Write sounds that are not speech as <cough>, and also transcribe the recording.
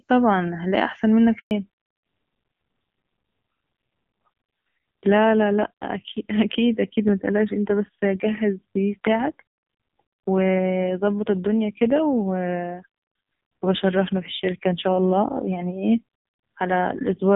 طبعا هنلاقي احسن منك فين لا لا لا اكيد <laughs> اكيد اكيد ما تقلقش انت بس جهز السي في بتاعك وظبط الدنيا كده و- وبشرفنا في الشركة ان شاء الله يعني إيه؟ على الأسبوع